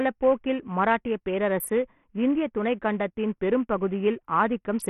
காலப்போக்கில், மராட்டியப் பேரரசு இந்தியத் துணைக்கண்டத்தின் பெரும்பகுதியில் ஆதிக்கம்